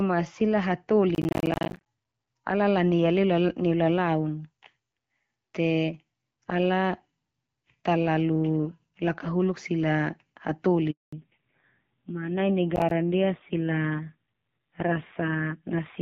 ma sila hatolin nala ala lanea leulala neulalaun te ala talalu lakahuluk sila hatolin Ma nai negara ndia sila rasa